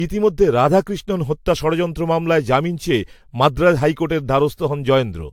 ইতিমধ্যে রাধাকৃষ্ণন হত্যা ষড়যন্ত্র মামলায় জামিন চেয়ে মাদ্রাজ হাইকোর্টের দ্বারস্থ হন জয়েন্দ্র